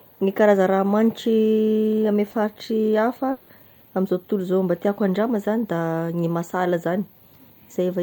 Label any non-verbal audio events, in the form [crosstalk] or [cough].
ny karaza raha magnitry [hesitation] ame faritry hafa amin'izao tontolo izao mba tiàko andrama zagny da ny massala zey ava